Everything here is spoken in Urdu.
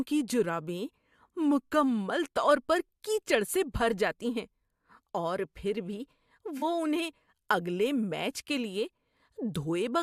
کی جرابیں مکمل طور پر کیچڑ سے بھر جاتی ہیں اور پھر بھی وہ انہیں اگلے میچ کے لیے دھوئے